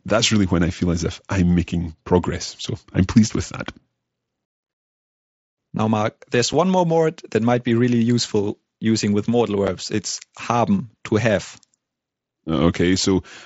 that's really when I feel as if I'm making progress. So I'm pleased with that. Now, Mark, there's one more word that might be really useful using with modal verbs. It's haben, to have. Uh, okay, so